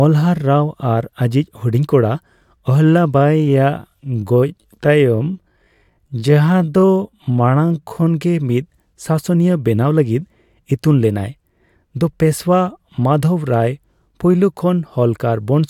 ᱢᱚᱞᱦᱟᱨ ᱨᱟᱣ ᱟᱨ ᱟᱹᱡᱤᱡ ᱦᱩᱰᱤᱧ ᱠᱚᱲᱟ, ᱚᱦᱞᱭᱟᱵᱟᱭ ᱭᱟᱜ ᱜᱚᱡ ᱛᱟᱭᱚᱢ, ᱡᱟᱦᱟᱸ ᱫᱚ ᱢᱟᱲᱟᱝ ᱠᱷᱚᱱ ᱜᱮ ᱢᱤᱫ ᱥᱟᱥᱚᱱᱤᱭᱟᱹ ᱵᱮᱱᱟᱣ ᱞᱟᱹᱜᱤᱫ ᱤᱛᱩᱱ ᱞᱮᱱᱟᱭ, ᱫᱚ ᱯᱮᱥᱣᱟ ᱢᱟᱫᱷᱚᱣ ᱨᱟᱣ ᱯᱩᱭᱞᱳ ᱠᱷᱚᱱ ᱦᱚᱞᱠᱚᱨ ᱵᱚᱸᱝᱥᱚ